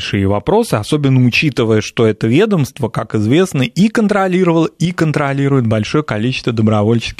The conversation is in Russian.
большие вопросы, особенно учитывая, что это ведомство, как известно, и контролировало, и контролирует большое количество добровольческих